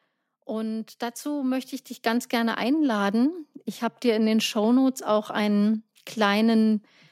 Und dazu möchte ich dich ganz gerne einladen. Ich habe dir in den Shownotes auch einen kleinen